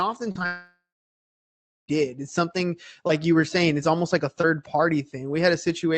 oftentimes did. It's something like you were saying, it's almost like a third party thing. We had a situation